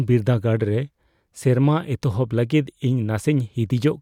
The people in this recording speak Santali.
ᱵᱤᱨᱫᱟᱹᱜᱟᱲ ᱨᱮ ᱥᱮᱨᱢᱟ ᱮᱛᱚᱦᱚᱵ ᱞᱟᱹᱜᱤᱫ ᱤᱧ ᱱᱟᱥᱮᱧ ᱦᱤᱸᱫᱤᱡᱚᱜ